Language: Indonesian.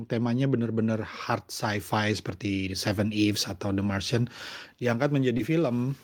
temanya benar-benar hard sci-fi seperti Seven Eves atau The Martian diangkat menjadi film,